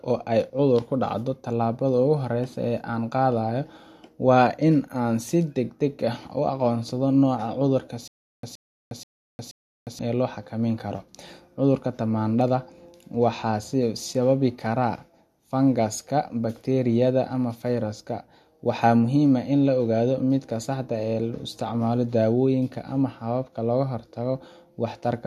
oo ay cudur ku dhaco, tallaabada ugu horeysa ee aan qaado waa in aan si degdeg ah u aqoonsado nooca cudurka si ee loo xakameyn karo. Cudurrada tamaandhada waxaa sababi kara fangaska, bakteeriyada, ama fayrasyo, waxaana muhiim ah in la ogaado midka saxda ah si aan u isticmaalo daawooyinka ama hababka ka hortagga ugu waxtarka